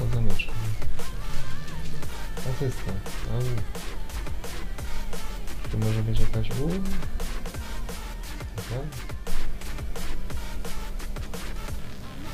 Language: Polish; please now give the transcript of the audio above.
Damage. Asysta. Au. Tu może być jakaś U? Tak?